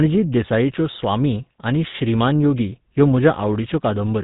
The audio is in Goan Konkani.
रणजीत देसाईच्यो 'स्वामी' आनी 'श्रीमान' योगी ह्यो म्हज्यो आवडीच्यो कादंबऱ्यो.